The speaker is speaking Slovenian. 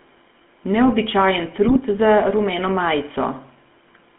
Neobičajen trud za rumeno majico.